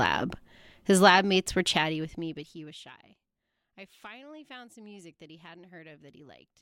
lab. His lab mates were chatty with me, but he was shy. I finally found some music that he hadn't heard of that he liked,